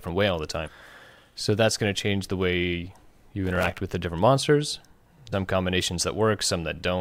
different way all the time. So that's going to change the way you interact with the different monsters. some combinations that work, some that